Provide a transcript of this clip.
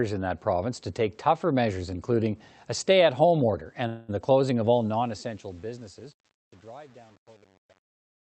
in that province to take tougher measures, including a stay at home order and the closing of all non essential businesses to drive down COVID infections as Manitoba